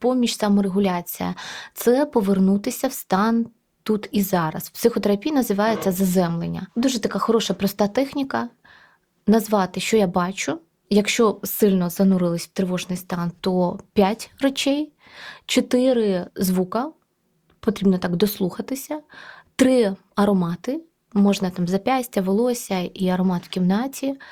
саморегуляція, це повернутися в стан. Тут і зараз. Психотерапія називається заземлення. Дуже така хороша, проста техніка назвати, що я бачу. Якщо сильно занурились в тривожний стан, то 5 речей, 4 звука, потрібно так дослухатися, три аромати, можна там запястя, волосся і аромат в кімнаті,